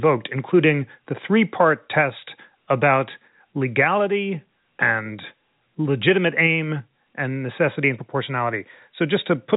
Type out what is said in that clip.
invoked, including the three part test about legality and legitimate aim and necessity and proportionality. So, just to put